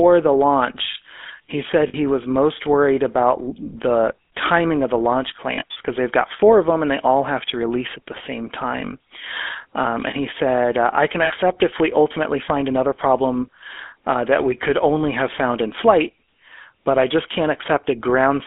the launch, he said he was most worried about the timing of the launch clamps because they've got four of them and they all have to release at the same time. Um, and he said, uh, I can accept if we ultimately find another problem uh, that we could only have found in flight, but I just can't accept a ground